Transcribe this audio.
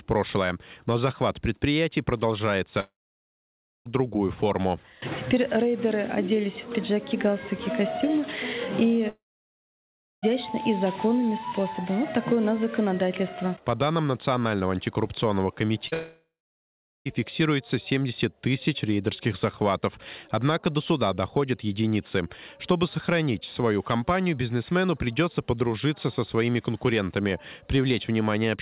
прошлое. Но захват предприятий продолжается. другую форму. Теперь рейдеры оделись в пиджаки, галстуки, костюмы и изящно и законными способами. Вот такое у нас законодательство. По данным Национального антикоррупционного комитета, фиксируется 70 тысяч рейдерских захватов. Однако до суда доходят единицы. Чтобы сохранить свою компанию, бизнесмену придется подружиться со своими конкурентами рынками, привлечь внимание